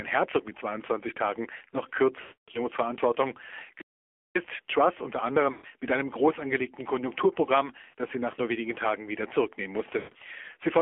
ein Herzog mit 22 Tagen noch kürzer in Regierungsverantwortung. ist Truss unter anderem mit einem groß angelegten Konjunkturprogramm, das sie nach nur wenigen Tagen wieder zurücknehmen musste. Sie